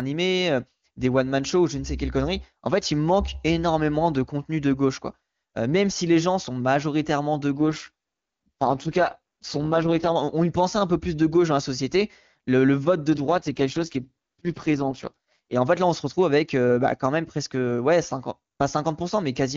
animés, des one man shows, je ne sais quelle connerie. En fait, il manque énormément de contenu de gauche, quoi. même si les gens sont majoritairement de gauche, enfin, en tout cas, sont majoritairement, on y pensait un peu plus de gauche dans la société, le, le vote de droite c'est quelque chose qui est plus présent, tu vois. Et en fait, là, on se retrouve avec euh, bah, quand même presque, ouais, 50, pas 50%, mais quasiment